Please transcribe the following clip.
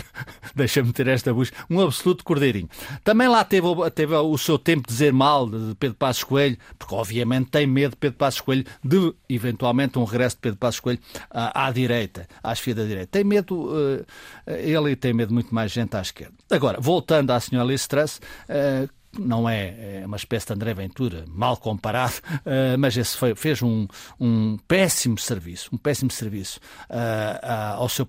Deixa-me ter esta bucha, um absoluto cordeirinho. Também lá teve, teve o seu tempo de dizer mal de Pedro Passos Coelho, porque obviamente tem medo de Pedro Passos Coelho de eventualmente um regresso de Pedro Passos Coelho à, à direita, à esfia da direita. Tem medo, uh, ele tem medo muito mais gente à esquerda. Agora, voltando à senhora Liz Truss, uh, não é, é, uma espécie de André Ventura, mal comparado, eh, mas esse foi, fez um, um, péssimo serviço, um péssimo serviço eh, ao seu